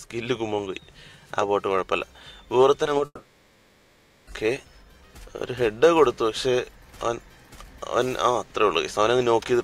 skill Kumbam പോയി ആ boat കുഴപ്പമില്ല വിവരത്തിന് അങ്ങോട്ട് ഓക്കെ ഒരു ഹെഡ് കൊടുത്തു പക്ഷേ അവൻ അവൻ ആ അത്രേ ഉള്ളൂ കേസ് അവനങ്ങ് നോക്ക്